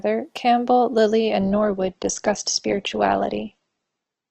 together, Campbell, Lilly, and Norwood discussed spirituality.